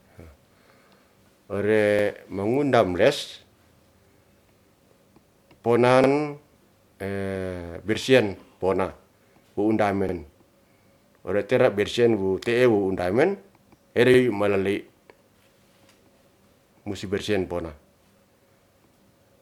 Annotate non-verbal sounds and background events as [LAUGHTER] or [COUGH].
Ore mangundam les, ponan [HESITATION] bersian pona po wundamen ore tera bersian wu te'e wundamen ereyu' malalei musi bersian pona